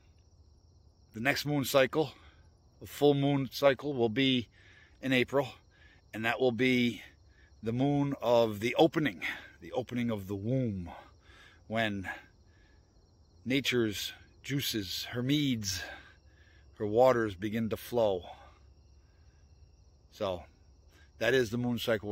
the next moon cycle the full moon cycle will be in April, and that will be the moon of the opening, the opening of the womb, when nature's juices, her meads, her waters begin to flow. So that is the moon cycle